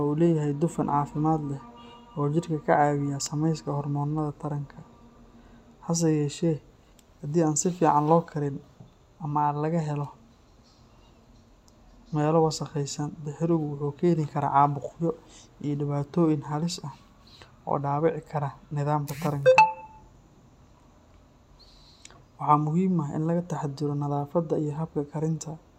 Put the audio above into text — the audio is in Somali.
uu leeyahay dufan caafimaad leh oo jirka ka caawiya samayska hoormoonnada taranka. Hase yeeshee, haddii aan si fiican loo karin ama laga helo meelo wasakhaysan, dixirigu wuxuu keeni karaa caabuqyo iyo dhibaatooyin halis ah oo dhaawici kara nidaamka taranka. Waxaa muhiim ah in laga taxadiro nadaafadda iyo habka karinta.